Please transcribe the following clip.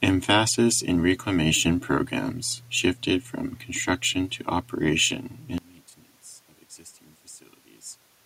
Emphasis in Reclamation programs shifted from construction to operation and maintenance of existing facilities.